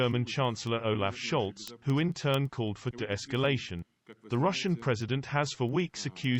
German Chancellor Olaf Scholz, who in turn called for de-escalation. The Russian president has for weeks accused